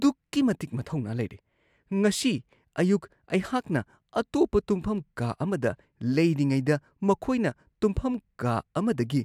ꯑꯗꯨꯛꯀꯤ ꯃꯇꯤꯛ ꯃꯊꯧꯅꯥ ꯂꯩꯔꯦ, ꯉꯁꯤ ꯑꯌꯨꯛ ꯑꯩꯍꯥꯛꯅ ꯑꯇꯣꯞꯄ ꯇꯨꯝꯐꯝ ꯀꯥ ꯑꯃꯗ ꯂꯩꯔꯤꯉꯩꯗ ꯃꯈꯣꯏꯅ ꯇꯨꯝꯐꯝ ꯀꯥ ꯑꯃꯗꯒꯤ